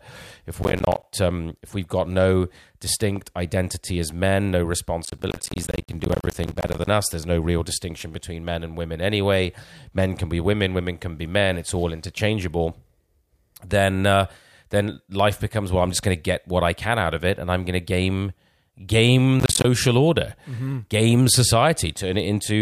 if we're not, um, if we've got no distinct identity as men, no responsibilities, they can do everything better than us. There's no real distinction between men and women anyway. Men can be women, women can be men. It's all interchangeable. Then, uh, then life becomes well. I'm just going to get what I can out of it, and I'm going to game game the social order, mm-hmm. game society, turn it into